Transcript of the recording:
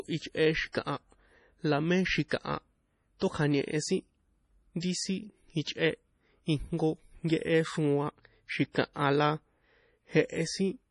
ichꞌe xi̱kaha la mé xi̱kaha tókja̱ñehe sin ti sin ichꞌe ijnko nkehe xro̱a̱n xi̱kaha la jehe sin